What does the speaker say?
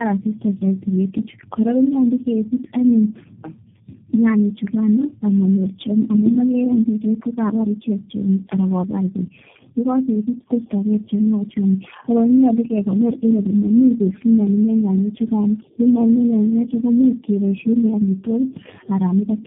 asista saidi ketuch kora konyolu kebit amanyor tiongik amu agere eng pichait ko kobar icheget tiongik ako kobar beek ye kakebit koistogei tiongik che konget. Ak konyolu kekonor eng ole mami beek simanunio nyanyek chukan ye manunio nyanyek chu komuch keboishe koek amitwogik anan